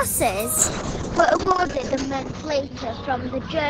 Crosses were awarded a month later from the